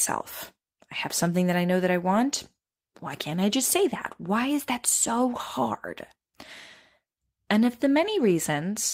myself? I have something that I know that I want. Why can't I just say that? Why is that so hard? And of the many reasons